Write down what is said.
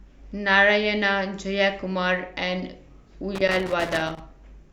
Narayana Jayakumar and Uyyalawada